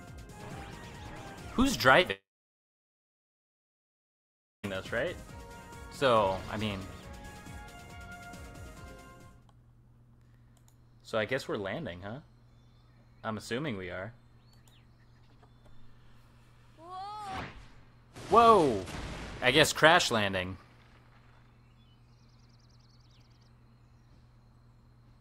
Who's driving? this, right? So, I mean... So I guess we're landing, huh? I'm assuming we are. Whoa! I guess crash landing.